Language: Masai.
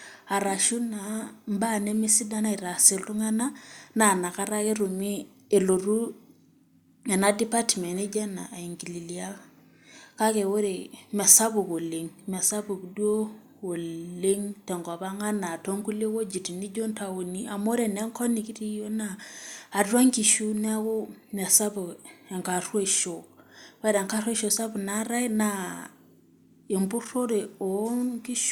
arashu naa mbaa namaasidan aitaas ltunganak na nakata ake elotu ena department nijo ena aingia kakemesapul oleng mesapukduo oleng tenkopang anaa nkulie kwapi nijo ntauni amu atua nkishu neaku mesapuk enkaruoisho ,ore enkaruoshio sapuk naatae na empurore onkishu